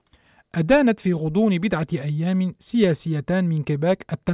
أدانت في غضون بضعة أيام سياسيتان من كيباك